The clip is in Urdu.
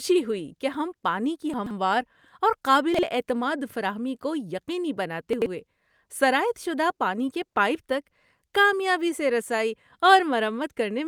خوشی ہوئی کہ ہم پانی کی ہموار اور قابل اعتماد فراہمی کو یقینی بناتے ہوئے سرایت شدہ پانی کے پائپ تک کامیابی سے رسائی اور مرمت کرنے